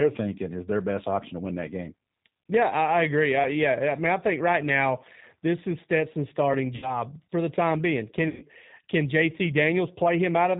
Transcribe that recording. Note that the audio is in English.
thinking is their best option to win that game. Yeah, I, agree. yeah, I mean, I think right now this is Stetson's starting job for the time being. Can Can JT Daniels play him out of